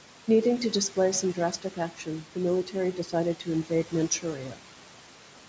Needing to display some drastic action, the military decided to invade Manchuria.